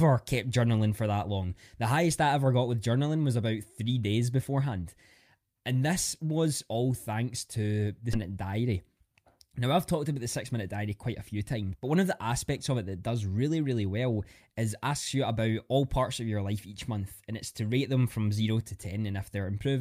kept journaling for that long. The highest I ever got with journaling was about 3 days beforehand and this was all thanks to the minute diary. Now, I've talked about the six minute diary quite a few times, but one of the aspects of it that does really, really well is asks you about all parts of your life each month, and it's to rate them from zero to 10 and if they're improving